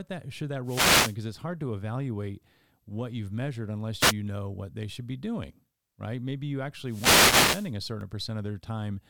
that should that role be doing? Because it's hard to evaluate what you've measured unless you know what they should be doing, right? Maybe you actually want them spending a certain percent of their time